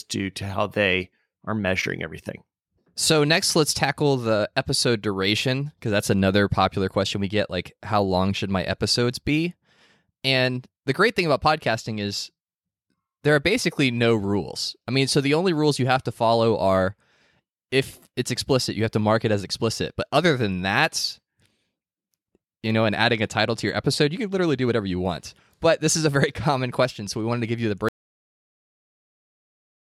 due to how they are measuring everything. So next, let's tackle the episode duration because that's another popular question we get: like, how long should my episodes be? And the great thing about podcasting is there are basically no rules. I mean, so the only rules you have to follow are if it's explicit, you have to mark it as explicit. But other than that, you know, and adding a title to your episode, you can literally do whatever you want. But this is a very common question, so we wanted to give you the breakdown